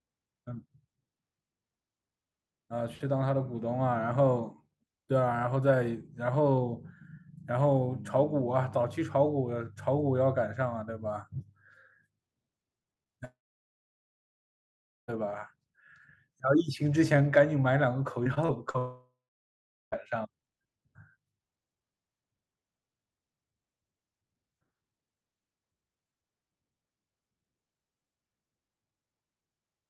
啊，去当他的股东啊，然后，对啊，然后再然后，然后炒股啊，早期炒股炒股要赶上啊，对吧？然对吧？然后疫情之前赶紧买两个口罩，口赶上？